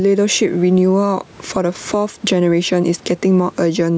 leadership renewal for the fourth generation is getting more urgent